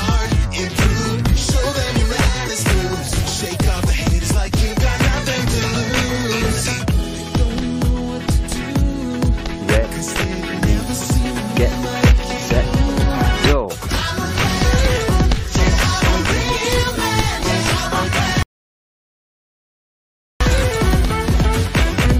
hard.